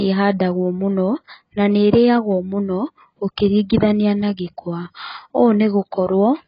ĩhandagwo mũno, na nĩ ĩrĩagwo mũno, ũkĩringithania na gĩkwa. Ũũ nĩ gũkorwo